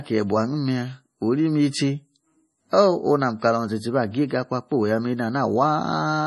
ki yebuo angiim ya, orim yitsi oh! unu nam-kalun tsi-tsi agiega akun akpoi ya eni ana waa